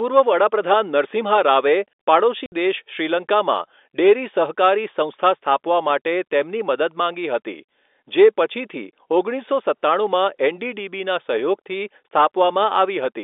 વડા પ્રધાન નરસિંહા રાવે પાડોશી દેશ શ્રીલંકામાં ડેરી સહકારી સંસ્થા સ્થાપવા માટે તેમની મદદ માંગી હતી જે પછીથી ઓગણીસસો સત્તાણું માં એનડીડીબીના સહયોગથી સ્થાપવામાં આવી હતી.